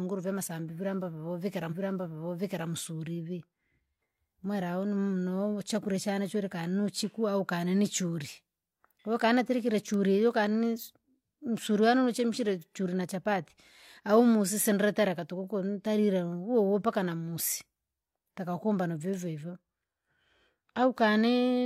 vyamasambe vila ambavyo vovikira musuri vii. Mwera aunu nuchakurya chane churika nuchiku au kani nichuri, wokana turikire churi iyo kaninisu, musuli wanu nuchemshire churi na chapati, au musisi ndri tereka tuku kunutarile ulu- huohuo mpaka na musi. Taka ukumba navo hivohivyo, au kani